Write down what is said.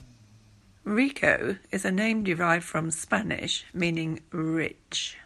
Rico is a name derived from Spanish meaning "rich".